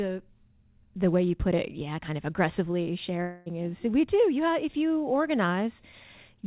the the way you put it, yeah, kind of aggressively sharing is we do. You ha- if you organize,